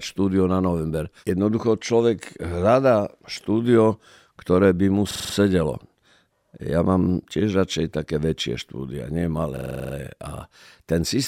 štúdio na november. Jednoducho človek hľadá štúdio, ktoré by mu sedelo ja mám tiež radšej také väčšie štúdia, nie malé. A ten systém